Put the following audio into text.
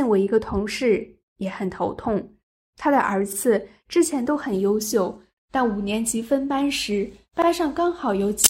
我一个同事也很头痛，他的儿子之前都很优秀，但五年级分班时，班上刚好有几